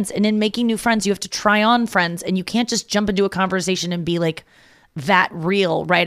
and in making new friends, you have to try on friends, and you can't just jump into a conversation and be like that real right